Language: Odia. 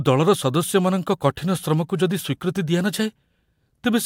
ଦଳର ସଦସ୍ୟମାନଙ୍କ କଠିନ ଶ୍ରମକୁ ଯଦି ସ୍ୱୀକୃତି ଦିଆ ନଯାଏ, ତେବେ